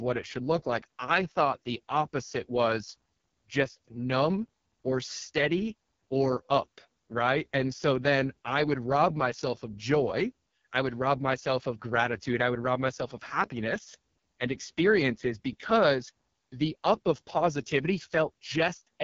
what it should look like. I thought the opposite was just numb or steady or up, right? And so then I would rob myself of joy. I would rob myself of gratitude. I would rob myself of happiness and experiences because the up of positivity felt just